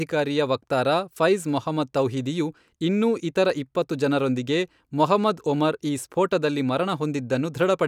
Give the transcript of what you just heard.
ವಕ್ತಾರ ಫೈಜ್ ಮೊಹಮ್ಮದ್ ತೌಹಿದಿಯು, ಇನ್ನೂ ಇತರ ಇಪ್ಪತ್ತು ಜನರೊಂದಿಗೆ ಮೊಹಮ್ಮದ್ ಒಮರ್ ಈ ಸ್ಫೋಟದಲ್ಲಿ ಮರಣಹೊಂದಿದ್ದನ್ನು